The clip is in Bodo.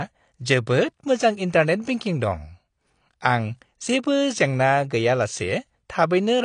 जोबोद मोजां इन्टारनेट बेंकिं दं। आं जेबो जेंना गैयालासे थाबैनो